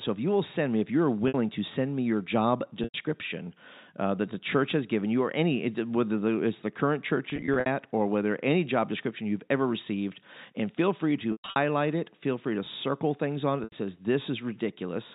So if you will send me, if you're willing to send me your job description, uh, that the church has given you, or any, whether the, it's the current church that you're at, or whether any job description you've ever received. And feel free to highlight it. Feel free to circle things on it says, This is ridiculous.